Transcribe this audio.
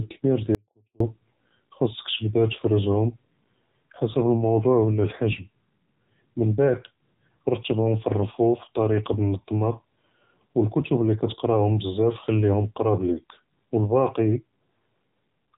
כביר דיאל אלכתוב חאצכ תבדה תפרזהום חסב אלמוצוע ולא אלחג'ם, מן בעד רתבהום פלארפוא'ף בטאריקה מונצ'מה אולכתוב לי כתקראهوم בזאף כ'ליהם קרבليك, ואלבאקי